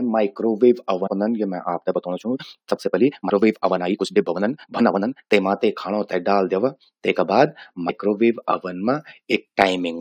Microwave oven पकोंदन, यो मैं आपते बतौणूं छूं। सबसे पलि माइक्रोवेव ओवना ही कुछ डिब्बा व्हंदन, भन्ना व्हंदन, तेमा ते खाणो ते डाल द्यवा। तेका बाद माइक्रोवेव ओवन मां एक टाइमिंग